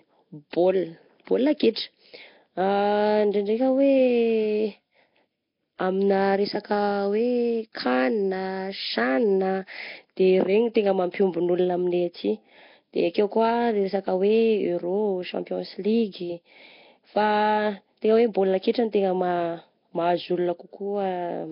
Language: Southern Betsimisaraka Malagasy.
bôl, bôl kitra, ndraindraika hoe amigna resaka hoe CAN, CHAN, de regny tegna mampiombogna olona aminay aty, de akeo koa resaka hoe Euro, Champions Ligue, fa tegna hoe bôl kitra ny tegna ma-mahazo olona kokoa